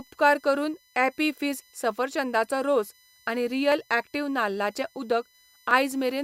उपकार करून Appy Fizz सफरचंदाचो रोस आनी रियल ॲक्टिव नाल्लाचें उदक आयज मेरेन